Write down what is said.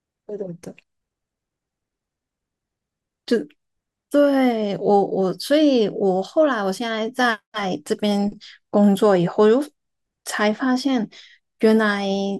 对对对。就对我我，所以我后来我现在在这边工作以后，就才发现原来